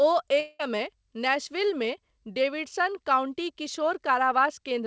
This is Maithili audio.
ओ एहि समय नैशविलमे डेविडसन काउंटी किशोर कारावास केन्द्रमे